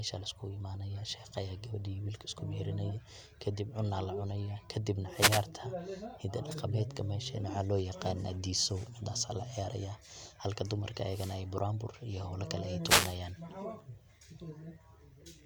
mesha aya la iskugu imanayana sheikha aya gabadhi iyo wilki isku meherinaya kadib cuna lacunaya kadibna cayarta hida dhaqameedka meshan waxaa loo yaqana diisow midas aya laciyaraya halka dumarka ayagana buranbur iyo howla kale ay tumanyan.